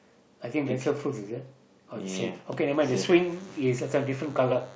I think they sell fruits is it oh the same okay never mind the swing is this one different colour